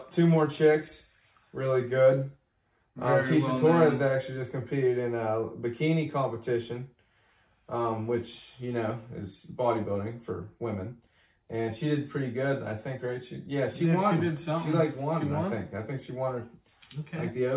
Two more chicks, really good. Uh, Tecia well Torres actually just competed in a bikini competition um, which, you know, is bodybuilding for women. And she did pretty good, I think, right? She, yeah, she yeah, won. She did something. She, like, won, she won? I think. I think she won her, okay. like, the